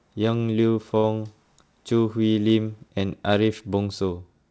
Yong Lew Foong Choo Hwee Lim and Ariff Bongso